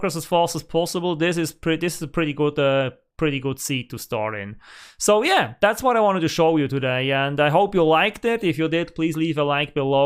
as fast as possible, this is pretty this is a pretty good uh, pretty good seed to start in. So yeah, that's what I wanted to show you today, and I hope you liked it. If you did, please leave a like below.